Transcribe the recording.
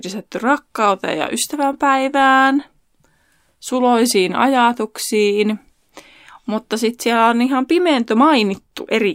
yhdistetty rakkauteen ja ystävänpäivään, suloisiin ajatuksiin, mutta sitten siellä on ihan pimentö mainittu